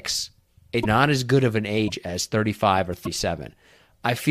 it's not as good of an age as 35 or 37. I feel